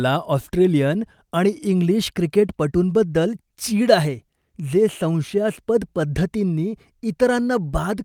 मला ऑस्ट्रेलियन आणि इंग्लिश क्रिकेटपटूंबद्दल चीड आहे, जे संशयास्पद पद्धतींनी इतरांना बाद